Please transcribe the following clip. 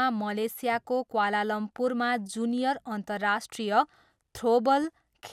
मलेसियाको क्वालालम्पुरमा जुनियर अन्तर्राष्ट्रिय थ्रोबल